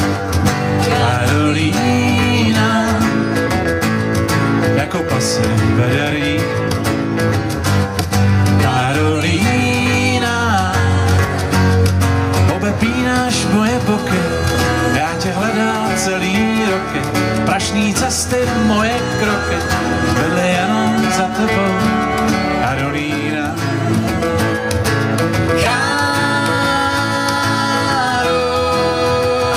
roky, prašný cesty moje kroky byly jenom za tebou a do lína.